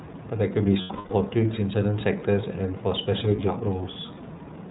but there could be scope for tweaks in certain sectors and for specific job roles